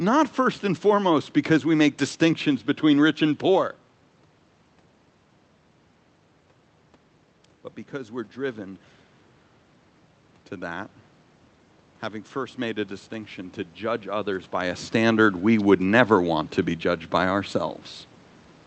Not first and foremost because we make distinctions between rich and poor, but because we're driven to that having first made a distinction to judge others by a standard we would never want to be judged by ourselves.